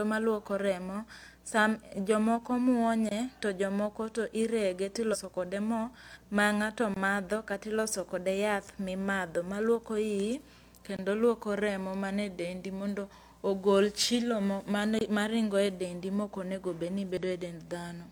maluoko remo. Jomoko muonye to jomoko to irege toloso kode moo ma ng'ato madho kata iloso kode yath mimadho maluoko ii kendo luoko remo mane dendi mondo ogol chilo maringo e dendi mokonego beni bedo e dend dhano.